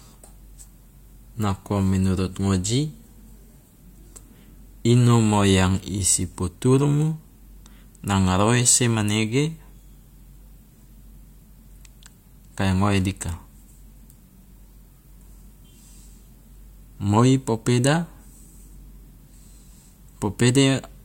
Nako menurut ngoji inomo yang i si puturungu nanga roese manege kai ngoe dika. Moi popeda, popeda